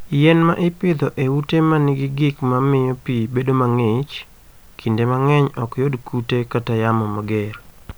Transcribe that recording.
Yien ma ipidho e ute ma nigi gik ma miyo pi bedo mang'ich, kinde mang'eny ok yud kute kata yamo mager.